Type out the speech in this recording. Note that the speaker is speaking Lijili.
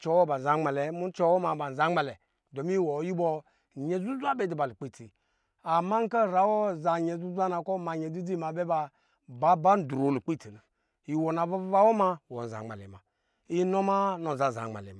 cɔ wɔ ban zanmale mucɔ wɔ banza nmalɛ domi wɔ yuwɔ nyɛ uzwa bɛ duba lukpɛ itsi ama nkɔ nyra wɔ aza nyɛ zuzwa na kɔ ama nyɛ dzidzi ma bɛ ba ba dro lukpɛ itsi na iwɔ navuva wɔ ma wɔ za nmalɛ ma inɔ ma anza zan malɛ